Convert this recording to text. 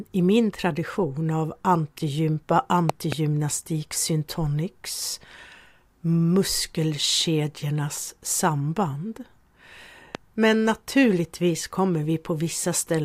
i min tradition av antigympa, antigymnastik, syntonics, muskelkedjornas samband. Men naturligtvis kommer vi på vissa ställen